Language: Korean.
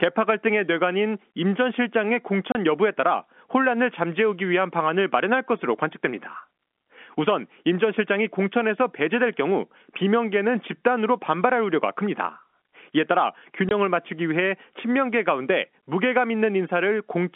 개파 갈등의 뇌관인 임 전 실장의 공천 여부에 따라 혼란을 잠재우기 위한 방안을 마련할 것으로 관측됩니다. 우선 임 전 실장이 공천에서 배제될 경우 비명계는 집단으로 반발할 우려가 큽니다. 이에 따라 균형을 맞추기 위해 친명계 가운데 무게감 있는 인사를 공천